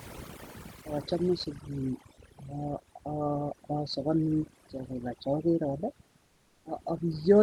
achame supui aka aka sakanii chekula chakere ale apiyonyi,